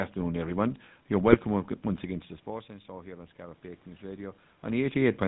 afternoon, everyone. You're welcome once again to the Sportsline Show here on Scariff Bay Community Radio on 88.3